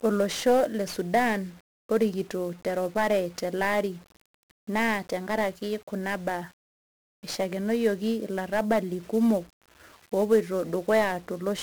Olosho le Sudan orikito te ropare tele aari, naa tenkara ake kuna baa. Eishakenoyoki ilarabalin kumok, opuoita dukuya tolosho